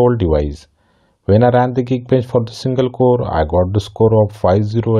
old device. When I ran the Geekbench for the single core, I got the score of 508